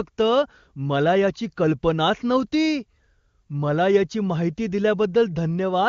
शकतं मला याची कल्पनाच नव्हती. मला याची माहिती दिल्याबद्दल धन्यवाद,